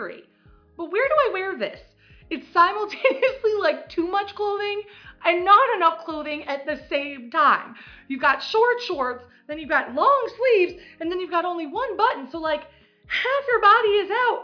theory, but where do I wear this? It's simultaneously like too much clothing and not enough clothing at the same time. You've got short shorts, then you've got long sleeves, and then you've got only one button. So like half your body is out,